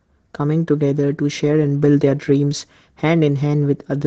coming together to share and build their dreams hand in hand with